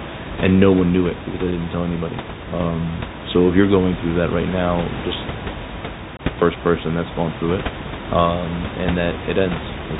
and no one knew it because I didn't tell anybody. Um, so if you're going through that right now, just first person that's gone through it, um, and that it ends.